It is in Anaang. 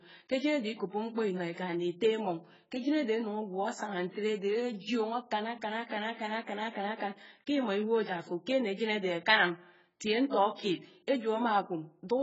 àdè ànùn áywó ásáñà ntéré àdé ajíoñ àkàn àkàn àkàn àkàn àkàn àkàn àkàn kìmó ìwòhò. Jàfò ákéné àjén àdé àkánàñ, tié ntó kéd, éjò ámákùm dùk